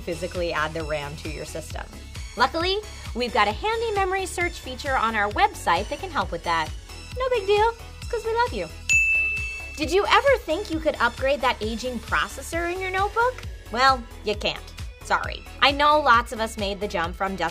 physically add the RAM to your system. Luckily, we've got a handy memory search feature on our website that can help with that. No big deal, it's because we love you. Did you ever think you could upgrade that aging processor in your notebook? Well, you can't. Sorry. I know lots of us made the jump from